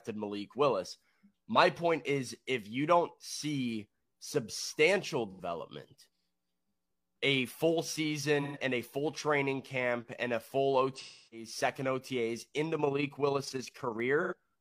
Malik Willis. My point is, if you don't see substantial development a full season and a full training camp and a full second OTAs into Malik Willis's career,